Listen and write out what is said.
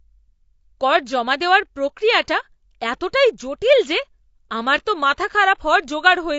কর জমা দেওয়ার প্রক্রিয়াটা এতটাই জটিল যে আমার তো মাথা খারাপ হওয়ার জোগাড় হয়ে